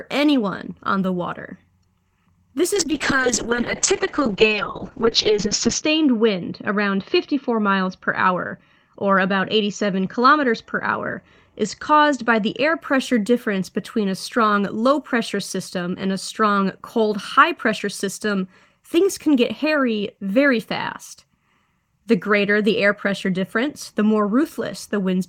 anyone on the water. This is because when a typical gale, which is a sustained wind around 54 miles per hour, or about 87 kilometers per hour, is caused by the air pressure difference between a strong low pressure system and a strong cold high pressure system, things can get hairy very fast. The greater the air pressure difference, the more ruthless the winds